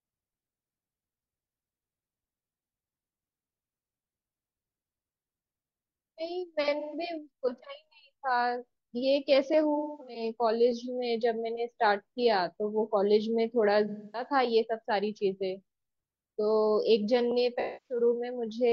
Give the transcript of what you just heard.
नहीं मैंने भी सोचा ही नहीं था ये कैसे हुआ मैं कॉलेज में जब मैंने स्टार्ट किया तो वो कॉलेज में थोड़ा था ये सब सारी चीजें तो एक जन ने शुरू में मुझे